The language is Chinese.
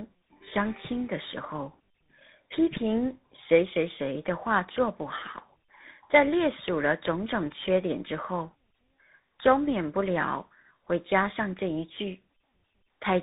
相亲的时候，批评谁谁谁的话做不好，在列数了种种缺点之后，总免不了会加上这一句：“太